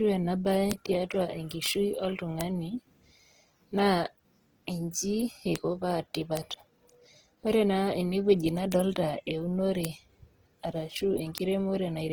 ena bae tiatua enkishui oltungani, naa nchi eiko paa tipat. Ore naa eneweji nalotita aunore ashu ekiremore